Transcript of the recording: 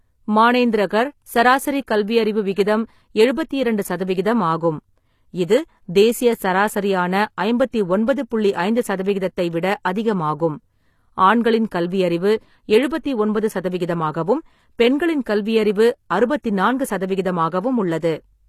மானேந்திரகர் சராசரி கல்வியறிவு விகிதம் எழுபத்தி இரண்டு சதவிகிதம் ஆகும், இது தேசிய சராசரியான ஐம்பத்தி ஒன்பது புள்ளி ஐந்து சதவிகிதத்தை விட அதிகமாகும்; ஆண்களின் கல்வியறிவு எழுபத்தி ஒன்பது சதவிகிதம் ஆகவும், பெண்களின் கல்வியறிவு அறுபத்தி நான்கு சதவிகிதமாகவும் உள்ளது.